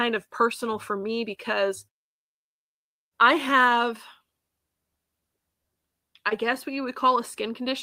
of personal for me because I have, I guess, what you would call a skin condition.